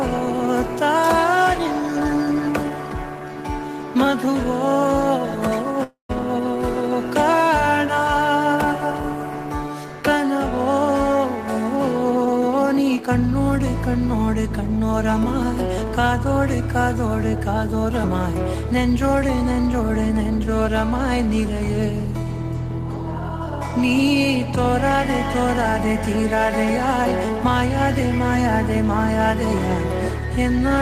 മധുവോ കാണാ കനവോ നീ കണ്ണോട് കണ്ണോട് കണ്ണോരമായി കാതോട് കാതോട് കാതോരമായി നെഞ്ചോട് നെഞ്ചോട് നെഞ്ചോരമായി നിറയെ നീ തോരാതെ തോരാതെ തീരാതെയായി മായാതെ മായാതെ മായാതെയായി എന്നാളും